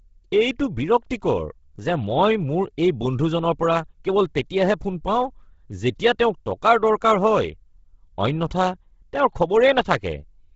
এইটো বিৰক্তিকৰ যে মই মোৰ এই বন্ধুজনৰ পৰা কেৱল তেতিয়াহে ফোন পাওঁ যেতিয়া তেওঁক টকাৰ দৰকাৰ হয় অন্যথা তেওঁৰ খবৰেই নাথাকে।